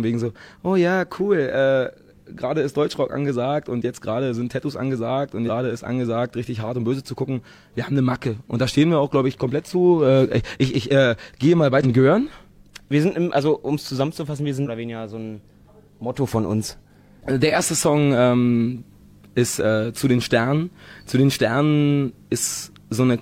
wegen so, oh ja, cool, äh, gerade ist Deutschrock angesagt und jetzt gerade sind Tattoos angesagt und gerade ist angesagt, richtig hart und böse zu gucken. Wir haben eine Macke und da stehen wir auch, glaube ich, komplett zu. Äh, ich ich äh, gehe mal weiter an Gören. Wir sind, im, also um es zusammenzufassen, wir sind oder weniger so ein Motto von uns der erste Song ähm, ist äh, Zu den Sternen. Zu den Sternen ist so eine